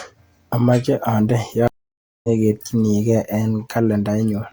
Amache ande neketchinike eng kalendainyu.